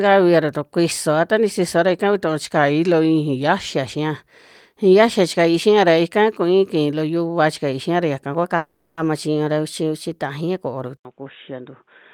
satakavaia ra kuisoa ta ni sisoa ra ika vituu chikai loo iixi yiaxa xiiya, iixi yiaxia chikai xia ra ikaa kui kii loo yuva chikai xiiya, ra yaka kua kama chiñu ra vichi, vichi tajaia ko'o ra vituu kuxiantu, aja yaka